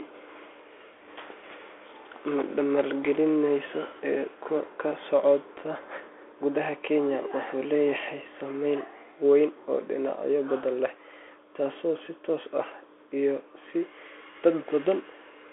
maalgelinayso ee ka socda gudaha Kenya wuxuu leeyahay saameyn weyn oo dhinacyo badan leh, taasoo si toos ah iyo si dadbanba